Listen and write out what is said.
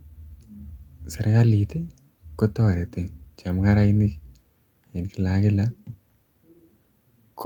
serkalit kotoreti chemungarainik en kila ak kila